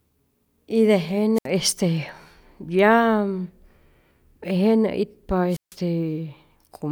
Y tejenä este yaa tejenä itpa este